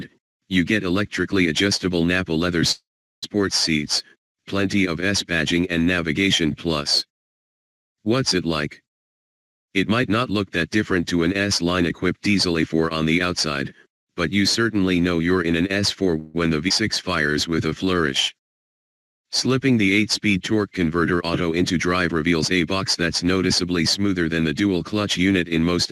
you get electrically adjustable Nappa leather sports seats, plenty of S badging and navigation plus. What's it like? It might not look that different to an S-line equipped diesel A4 on the outside, but you certainly know you're in an S4 when the V6 fires with a flourish. Slipping the 8-speed torque converter auto into drive reveals a box that's noticeably smoother than the dual clutch unit in most